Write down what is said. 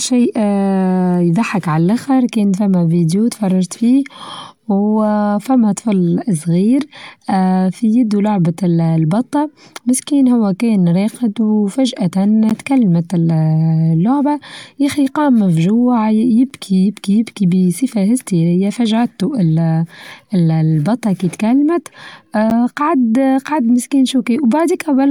شيء يضحك على اللخر كان فما ڤيديو تفرچت فيه وفما طفل صغير اه في يده لعبة البطة مسكين هو كان راقد وفجأة تكلمت اللعبة يا أخي قام مفچوع يبكي-يبكي-يبكي بصفة هستيرية فجعته ال-ال-البطة كى اتكلمت قعد قعد مسكين شوي كا وبعديكا بلا